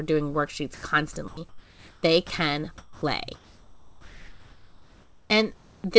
doing worksheets constantly. They can play. And this